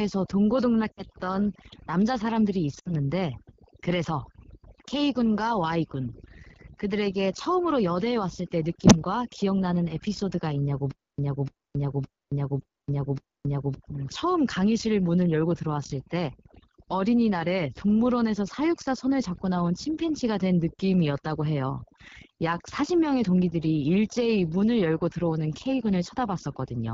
동고동락했던 남자 사람들이 있었는데 그래서 K군과 Y군. 그들에게 처음으로 여대에 왔을 때 느낌과 기억나는 에피소드가 있냐고 음, 처음 강의실 문을 열고 들어왔을 때 어린이날에 동물원에서 사육사 손을 잡고 나온 침팬치가 된 느낌이었다고 해요. 약 40명의 동기들이 일제히 문을 열고 들어오는 K군을 쳐다봤었거든요.